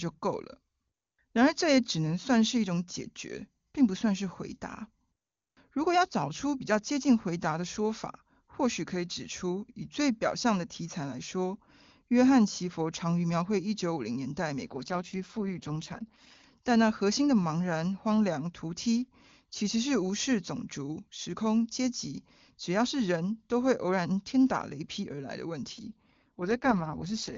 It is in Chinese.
就够了。然而，这也只能算是一种解决，并不算是回答。如果要找出比较接近回答的说法，或许可以指出，以最表象的题材来说。约翰·奇佛常于描绘一九五零年代美国郊区富裕中产，但那核心的茫然、荒凉、颓梯，其实是无视种族、时空、阶级，只要是人都会偶然天打雷劈而来的问题。我在干嘛？我是谁？